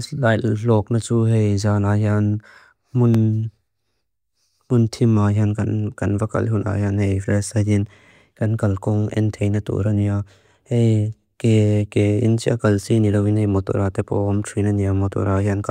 lailu flókunatsú hei zána áján mun tím áján kan va kaljun áján hei flés áján kan kalcóng en teinatúra niyá. Hei ké in tia kalcí nilavíni motúra tepo ám tríni niyá motúra áján